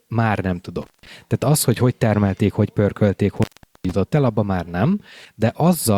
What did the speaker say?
már nem tudok. Tehát az, hogy hogy termelték, hogy pörkölték jutott el, abba már nem, de azzal,